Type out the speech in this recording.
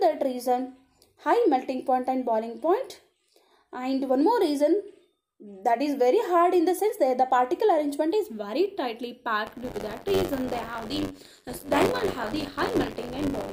that reason, high melting point and boiling point. And one more reason, that is very hard in the sense that the particle arrangement is very tightly packed due to that reason they have the diamond have the high melting and boiling